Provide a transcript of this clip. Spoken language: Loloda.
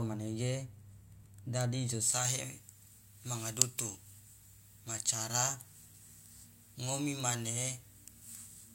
manege dadi ja sahe manga dutu ma cara ngomi mane